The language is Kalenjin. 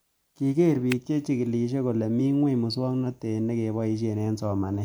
Kiker pik che chikilishe kole mii ng'weny muswognatet ne kepoishe eng'somanet